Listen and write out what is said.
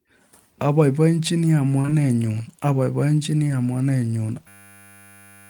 Apoipoichini amuanet nyu apoipoichini amuanet nyu